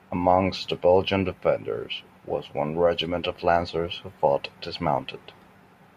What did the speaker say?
Amongst the Belgian defenders was one regiment of lancers who fought dismounted.